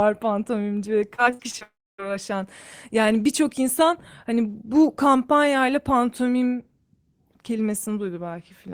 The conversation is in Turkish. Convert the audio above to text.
var pantomimci, kaç kişi uğraşan. Yani birçok insan hani bu kampanyayla pantomim kelimesini duydu belki filan.